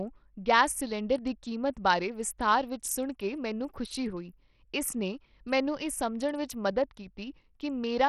Gas cylinder ਦੀ ਕੀਮਤ ਬਾਰੇ ਵਿਸਥਾਰ ਵਿੱਚ ਸੁਣ ਕੇ ਮੈਨੂੰ ਖੁਸ਼ੀ ਹੋਈ। ਇਸ ਨੇ ਮੈਨੂੰ ਇਹ ਸਮਝਣ ਵਿੱਚ ਮਦਦ ਕੀਤੀ ਕੀ ਮੇਰਾ